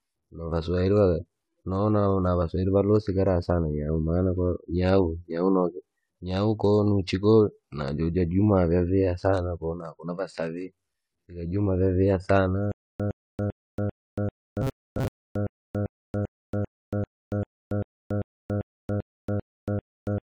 no vaswairi, no- no na vaswairi vilusiki raha sana nyau maana koo nyau, nyau noo nuuku nyau koo nuchiiko najo jajuma vyavvyiya sana ko na kuna vasavi. Vojuma vyavyiha saana